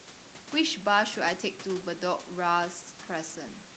which bus should I take to Bedok Ria's Crescent